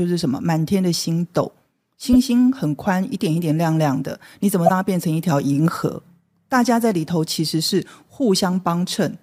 是什么满天的星斗。星星很宽，一点一点亮亮的，你怎么让它变成一条银河？大家在里头其实是互相帮衬，